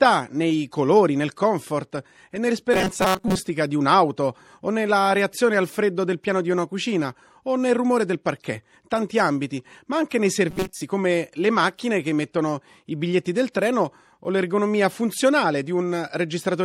nei colori, nel comfort e nell'esperienza acustica di un'auto o nella reazione al freddo del piano di una cucina o nel rumore del parquet, tanti ambiti, ma anche nei servizi come le macchine che mettono i biglietti del treno o l'ergonomia funzionale di un registratore